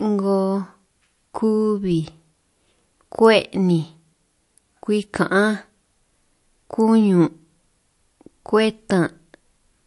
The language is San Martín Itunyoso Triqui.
Kwe'ngoo, kubij, kwe'ninj, kwi ka'anj, kuñun', kwetan',